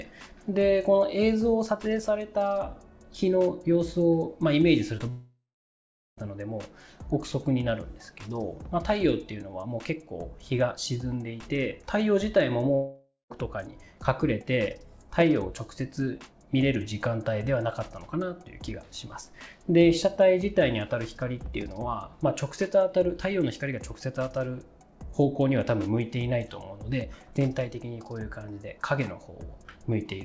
でこの映像を撮影された日の様子を、まあ、イメージするとたのでもう憶測になるんですけど、まあ、太陽っていうのはもう結構日が沈んでいて太陽自体もも奥とかに隠れて太陽を直接見れる時間帯ではなかったのかなという気がします。で、被写体自体に当たる光っていうのは、まあ、直接当たる、太陽の光が直接当たる方向には多分向いていないと思うので、全体的にこういう感じで影の方を向いてい